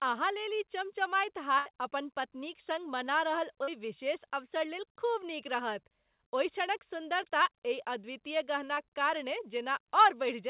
अहाँ लेल ई चमचमाइत हार अपन पत्नीक सङ्ग मना रहल ओहि विशेष अवसरलेल खूब नीक रहत। ओहि क्षणक सुन्दरता एहि अद्वितीय गहनाक कारणे जेना आओर बढ़ि